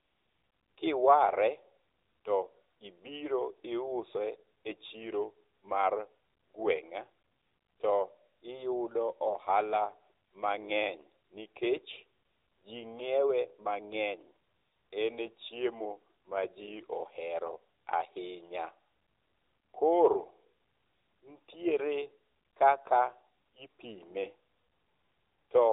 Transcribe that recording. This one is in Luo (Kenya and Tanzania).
Kiware to ibiro iose e chiro mar gweng', to iyudo ohala mang'eny nikech ji ng'iewe mang'eny. En e chiemo ma ji ohero ahinya. Koro nitiere kaka ipime. To